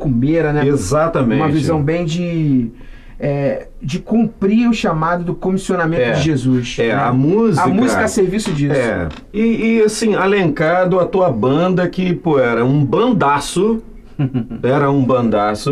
jocumeira, né? Exatamente. Uma visão bem de é, de cumprir o chamado do comissionamento é, de Jesus. É, né? a música. A música a serviço disso. É. E, e assim, alencado a tua banda, que pô, era um bandaço. era um bandaço,